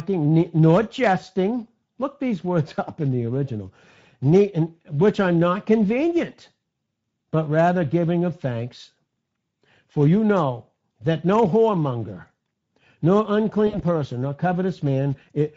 talking, ne- nor jesting. Look these words up in the original, ne- which are not convenient, but rather giving of thanks. For you know that no whoremonger, nor unclean person, nor covetous man it,